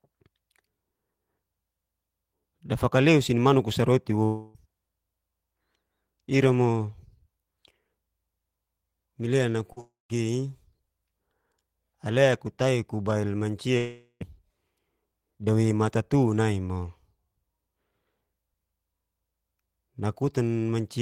dafakaleus'i nimanuk'a kusar roti woun ira mo minlena nakuk magei'i ale kutagi mancia dawei matatu nai mo, nakutan nai